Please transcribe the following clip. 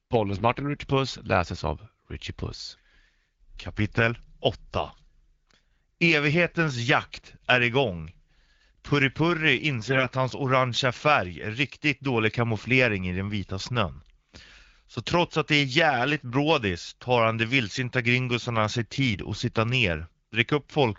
Bollens Martin Richie Puss, läses av Richie Puss. Kapitel 8 Evighetens jakt är igång. Purripurri inser att hans orangea färg är riktigt dålig kamouflering i den vita snön. Så trots att det är jävligt brådis tar han de vildsinta gringosarna sig tid att sitta ner, dricka upp